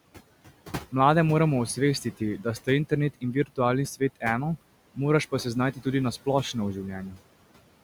Mlade moramo osvestiti, da sta internet in virtualni svet eno, moraš pa se znajti tudi na splošno v življenju.